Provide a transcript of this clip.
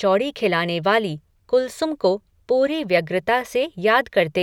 कचौड़ी खिलाने वाली, कुलसुम को, पूरी व्यग्रता से याद करते